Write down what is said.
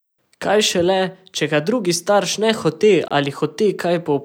Kaj šele, če ga drugi starš nehote ali hote kaj